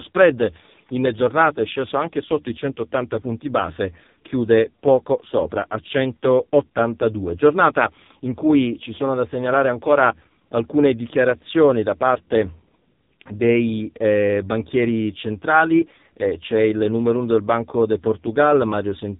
spread in giornata è sceso anche sotto i 180 punti base, chiude poco sopra a 182. Giornata in cui ci sono da segnalare ancora alcune dichiarazioni da parte di dei eh, banchieri centrali, eh, c'è il numero uno del Banco de Portugal, Mario Centeno,